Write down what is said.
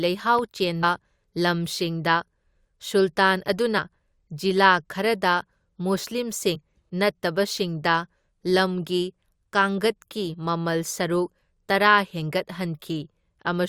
ꯂꯩꯍꯥꯎ ꯆꯦꯟꯕ ꯂꯝꯁꯤꯡꯗ, ꯁꯨꯜꯇꯥꯟ ꯑꯗꯨꯅ ꯖꯤꯂꯥ ꯈꯔꯗ ꯃꯨꯁꯂꯤꯝꯁꯤꯡ ꯅꯠꯇꯕꯁꯤꯡꯗ ꯂꯝꯒꯤ ꯀꯥꯡꯒꯠꯀꯤ ꯃꯃꯜ ꯁꯔꯨꯛ ꯇꯔꯥ ꯍꯦꯟꯒꯠꯍꯟꯈꯤ